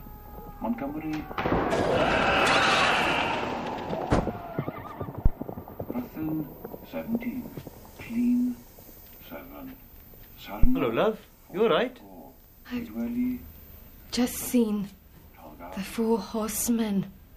Montgomery. Ruffin, 17, clean, 7. Sarna, Hello, love. You all right? I've just seen the four horsemen